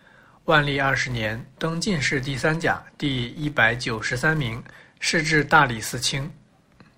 万历二十年，登进士第三甲第一百九十三名，仕至大理寺卿。